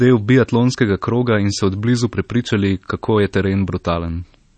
del biatlonskega kroga in se od blizu prepričali, kako je teren brutalen.